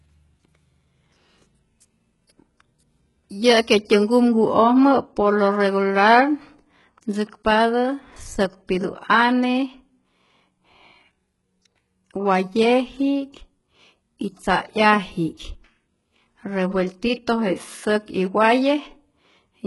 Yä'ki äjtyä nkumku'ojmä por lo regular ntzäkpatä säk pitu ane, wayeji'k y tza'yaji'k, revueltito je säk y waye